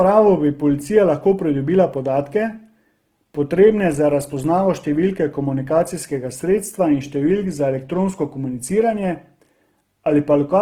napravo bi policija lahko pridobila podatke, potrebne za razpoznavo številke komunikacijskega sredstva in številk za elektronsko komuniciranje, ali pa